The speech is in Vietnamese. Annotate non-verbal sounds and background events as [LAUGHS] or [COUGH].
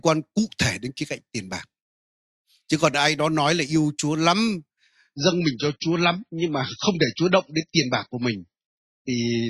quan cụ thể đến cái cạnh tiền bạc chứ còn ai đó nói là yêu chúa lắm dâng mình cho chúa lắm nhưng mà [LAUGHS] không để chúa động đến tiền bạc của mình thì